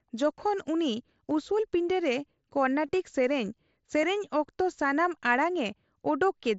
ᱡᱚᱠᱷᱚᱱ ᱩᱱᱤ ᱩᱥᱩᱞ ᱯᱤᱸᱰᱟᱹᱨᱮ ᱠᱚᱨᱱᱟᱴᱤᱠ ᱥᱮᱨᱮᱧ ᱥᱮᱨᱮᱧ ᱚᱠᱛᱚ ᱥᱟᱱᱟᱢ ᱟᱲᱟᱝᱼᱮ ᱳᱰᱳᱠ ᱠᱮᱫᱟ